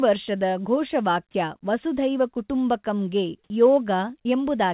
ವರ್ಷದ ಘೋಷವಾಕ್ಯ ವಸುಧೈವ ಕುಟುಂಬಕಂಗೆ ಯೋಗ ಎಂಬುದಾಗಿದೆ